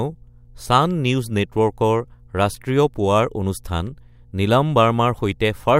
San News নেটৱৰ্কৰ ৰাষ্ট্ৰীয় পুৱাৰ অনুষ্ঠান নীলাম ভাৰ্মাৰ সৈতে